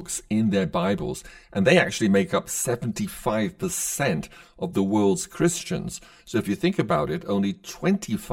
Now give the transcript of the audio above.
books in their Bibles, and they actually make up seventy-five percent of the world's Christians. So if you think about it, only twenty-five